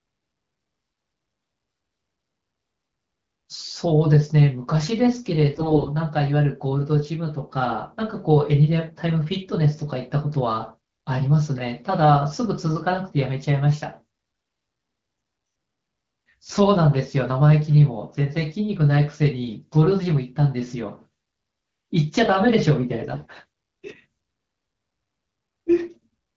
そうですね。昔ですけれど、なんかいわゆるゴールドジムとか、なんかこう、エニタイムフィットネスとか行ったことはありますね。ただ、すぐ続かなくてやめちゃいました。そうなんですよ。生意気にも。全然筋肉ないくせに、ゴールドジム行ったんですよ。行っちゃダメでしょ、みたいな。